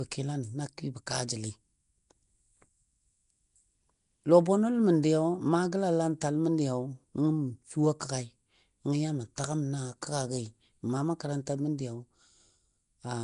kilan na kebo kaa jəli. Lɔ bwenɔlən məndiyo mə maa gəlalantal məndi nəngo mə su a kəggai nəngɔ yɔ mə tagəm na kəggi, mə maa makaranta məndiyo a